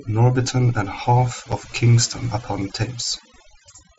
Norbiton, and half of Kingston upon Thames.